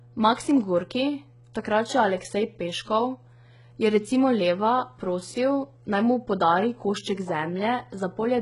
Maksim Gorki, takrat še Aleksej Peškov, je recimo Leva prosil, naj mu podari košček zemlje za